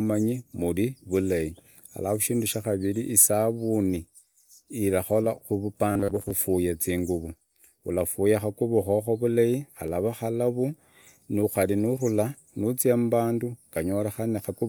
mumanyi, muri vulai. Alafu kindu sha kaviri isavani irakola uvupande rwa kufuya zinguru, urafuya kaguva koko vulai, kurava kalavuu, kuri navula mbaandu ganyoreka kaguru,